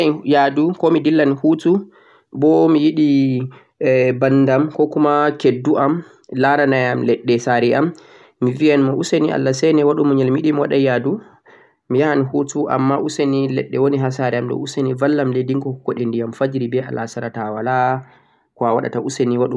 waɗan yaadu, ko mi dillan 'hutu' bo mi yiɗi eh banndam 'ko kuma' keddu am laara na am leɗɗe saare am, mi biyan mo useni Allah sene waɗu muyal mi yiɗi mi waɗa yaadu, mi yahan 'hutu' ammaa useni leɗɗe woni ha saare am ɗo useni ballam le dinngu hokku go ɗi ndiyam fajiri be al'asara to a waawan to a walaa ko a waɗata, useni waɗu